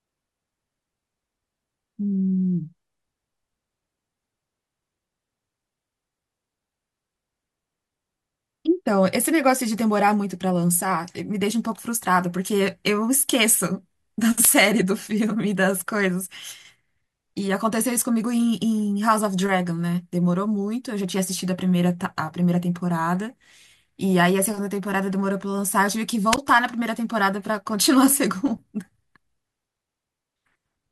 Hum, Então, esse negócio de demorar muito pra lançar eh, me deixa um pouco frustrada, porque eu esqueço da série, do filme, das coisas. E aconteceu isso comigo em, em House of Dragon, né? Demorou muito, eu já tinha assistido a primeira, ta- a primeira temporada. E aí a segunda temporada demorou pra lançar, eu tive que voltar na primeira temporada pra continuar a segunda.